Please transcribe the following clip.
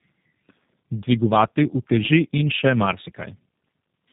Dvigovati uteži in še marsikaj.